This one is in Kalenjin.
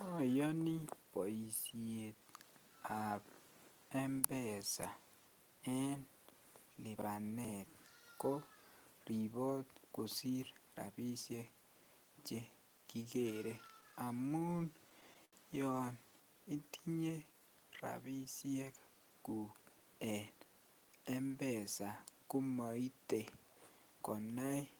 Oyoni boishetab mpesa en libanet ko ribot kosir rabishek chekikere amun yoon itinye rabishekuk en mpesa komoite konai